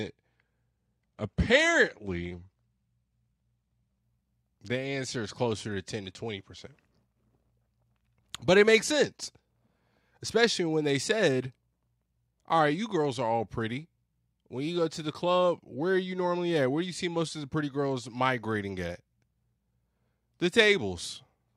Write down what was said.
Apparently, the answer is closer to 10 to 20%. But it makes sense, especially when they said, all right, you girls are all pretty. When you go to the club, where are you normally at? Where do you see most of the pretty girls migrating at? The tables